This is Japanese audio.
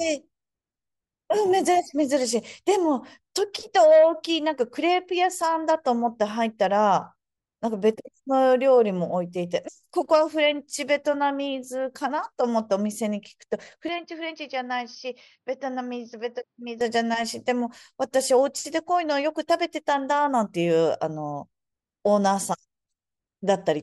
て、うん、珍しい、珍しい。でも、時と大きい、なんかクレープ屋さんだと思って入ったら、なんか別の料理も置いていて、ここはフレンチ、ベトナミーズかなと思ってお店に聞くと、フレンチ、フレンチじゃないし、ベトナミーズ、ベトナミーズじゃないし、でも私、お家でこういうのをよく食べてたんだ、なんていう、あの、オーナーさんだったり